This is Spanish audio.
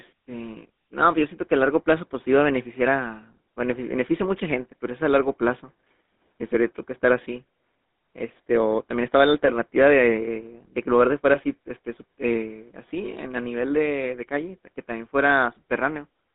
este, no, pero yo siento que a largo plazo pues iba a beneficiar a, benefic- beneficia a mucha gente, pero es a largo plazo, y sobre todo que estar así. Este, o también estaba la alternativa de, de que el lugar de fuera así, este, sub- eh, así, en a nivel de, de calle, que también fuera subterráneo